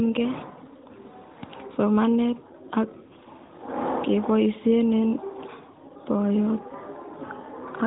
somanet ak keboisien en boiyot